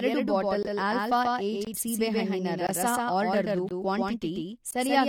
ಎರಡು bottle alpha eight ಸಿಬೇಹಣ್ಣಿನ ರಸ ಆರ್ಡರ್‌ದು ಕ್ವಾಂಟಿಟಿ ಸರಿಯಾಗಿಲ್ಲ